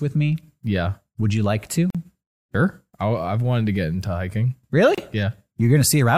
with me. Yeah. Would you like to? Sure. I, have wanted to get into hiking. Really? Yeah. You're gonna see a